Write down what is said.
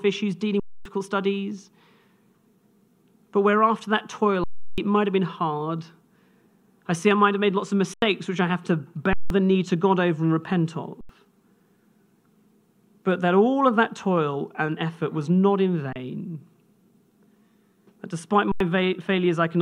issues, dealing difficult studies. But where after that toil it might have been hard, I see I might have made lots of mistakes which I have to bow the knee to God over and repent of. But that all of that toil and effort was not in vain Despite my va- failures, I can